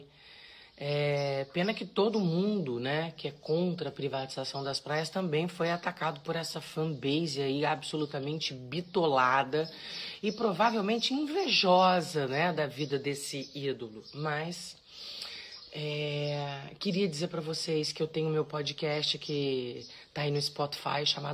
É, pena que todo mundo, né, que é contra a privatização das praias também foi atacado por essa fanbase aí absolutamente bitolada e provavelmente invejosa, né, da vida desse ídolo. Mas é, queria dizer para vocês que eu tenho meu podcast que tá aí no Spotify chamado